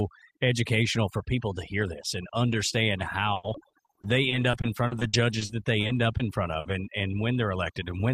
educational for people to hear this and understand how they end up in front of the judges that they end up in front of, and and when they're elected and when